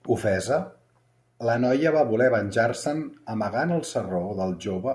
Ofesa, la noia va voler venjar-se'n amagant al sarró del jove